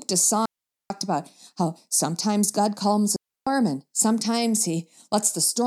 a song talked about how sometimes God calms a storm and sometimes he lets the storm